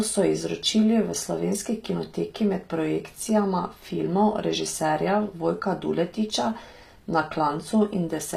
so ji izročili v slovenski Kinoteki med projekcijama filmov režiserja Vojka Duletiča Na klancu in